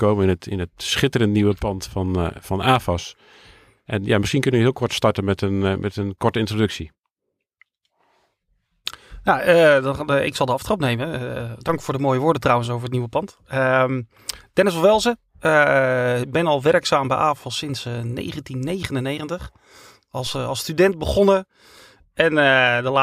in het, in het schitterend nieuwe pand van, van AFAS. En ja, misschien kunnen we heel kort starten met een, met een korte introductie. Nou, dan, ik zal de aftrap nemen. dank voor de mooie woorden trouwens over het nieuwe pand. Ehm, Dennis van Welzen, eh, ik ben al werkzaam bij Avos sinds 1999. Eh, als, eh, als student begonnen en de